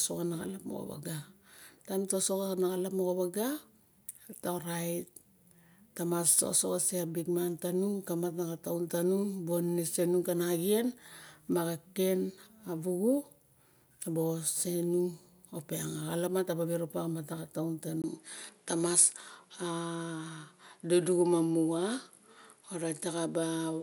osoxa na xilip moxa waga. Taim ta osoxo na xalap moxa waga orait tamas osoxo se bikman tanung kamata xataun tanung, bu onense nung kana axien, ma xaken, ma wuxu, taba osen inung, opiang a xalap mataba weropa xa mata xataun taning tamas duduxuma mua? Orait taxaba